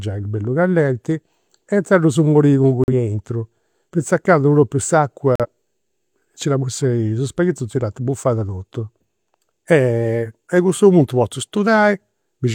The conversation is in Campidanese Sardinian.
giai bellu callenti e inzadus ddus morigu inguni aintru, finzas a candu propriu s'acua is spaghitus nci dd'ant bufada totu. A cussu puntu potzu studai, mi